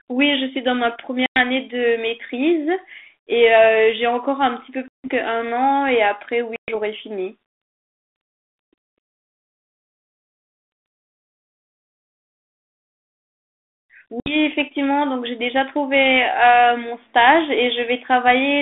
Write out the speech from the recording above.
Oui, je suis dans ma première année de maîtrise et euh, j'ai encore un petit peu qu'un an et après, oui, j'aurai fini. Oui, effectivement, donc j'ai déjà trouvé euh, mon stage et je vais travailler